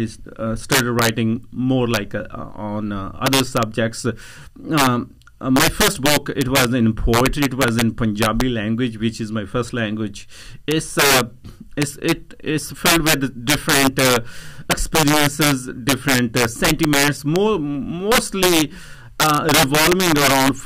uh, started writing more like on other subjects. Um, uh, my first book it was in poetry it was in punjabi language which is my first language it's uh, it's it is filled with different uh, experiences different uh, sentiments more mostly uh, revolving around